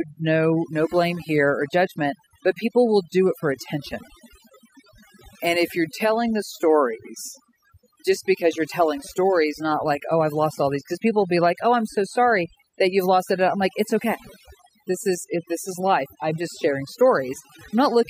no no blame here or judgment, but people will do it for attention. And if you're telling the stories, just because you're telling stories, not like, oh, I've lost all these, because people will be like, oh, I'm so sorry that you've lost it. I'm like, it's okay. This is it. This is life. I'm just sharing stories. I'm not